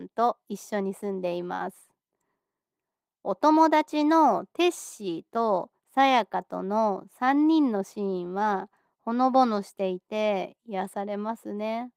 んと一緒に住んでいます。お友達のテッシーとさやかとの3人のシーンはほのぼのしていて癒されますね。